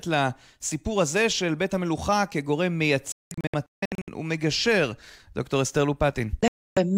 לסיפור הזה של בית המלוכה כגורם מייצג, ממתן ומגשר דוקטור אסתר לופטין. באמת